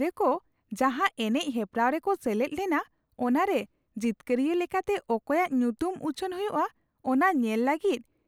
ᱠᱚ ᱡᱟᱦᱟᱸ ᱮᱱᱮᱡ ᱦᱮᱯᱨᱟᱣ ᱨᱮᱠᱚ ᱥᱮᱞᱮᱫ ᱞᱮᱱᱟ ᱚᱱᱟᱨᱮ ᱡᱤᱛᱠᱟᱹᱨᱤᱭᱟᱹ ᱞᱮᱠᱟᱛᱮ ᱚᱠᱚᱭᱟᱜ ᱧᱩᱛᱩᱢ ᱩᱪᱷᱟᱹᱱ ᱦᱩᱭᱩᱜᱼᱟ ᱚᱱᱟ ᱧᱮᱞ ᱞᱟᱹᱜᱤᱫ